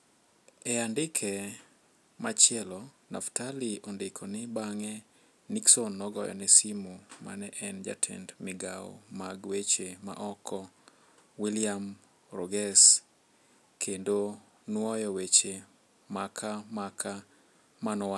E andike machielo, Naftali ondiko ni bang'e Nixon nogoyo ne simu mane en jatend migao mag weche ma oko William Rogers kendo nuoyo weche maka maka manowacho